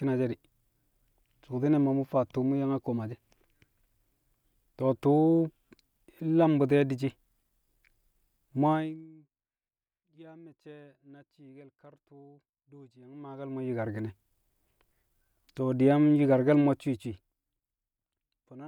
ki̱na she̱ di̱, so̱kti̱nẹ ma mu̱ faa tu̱u̱ mu̱ yang a koma she̱. To̱ tu̱u̱ lam bu̱ti̱ e̱ di̱shi̱ mu̱ yang ya a me̱cce̱ na ci̱i̱ke̱l kar tu̱u̱ dooshi yang maake̱l mo̱ yi̱karki̱n e̱. To̱ di̱ yang yi̱karke̱l mo̱ swi̱i̱ swi̱i̱, fo̱no̱